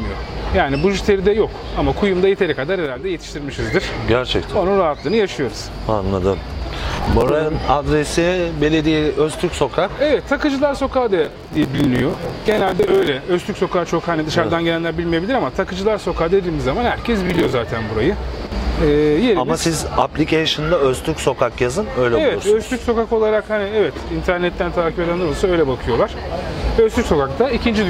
Yani bu bujiteride yok ama kuyumda yeteri kadar herhalde yetiştirmişizdir. Gerçekten. Onun rahatlığını yaşıyoruz. Anladım. Buranın adresi Belediye Öztürk Sokak. Evet, Takıcılar Sokağı diye, diye biliniyor. Genelde öyle. Öztürk Sokağı çok hani dışarıdan evet. gelenler bilmeyebilir ama Takıcılar Sokağı dediğimiz zaman herkes biliyor zaten burayı. Ee, yerimiz... Ama siz application'da Öztürk Sokak yazın öyle evet, bulursunuz. Evet, Öztürk Sokak olarak hani evet internetten takip edenler olsa öyle bakıyorlar. Öztürk Sokak'ta ikinci